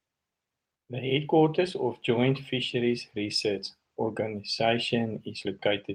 The headquarters of the Joint Fisheries Research Organisation is located